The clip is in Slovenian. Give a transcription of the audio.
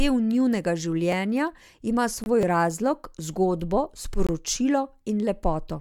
del njunega življenja, ima svoj razlog, zgodbo, sporočilo in lepoto.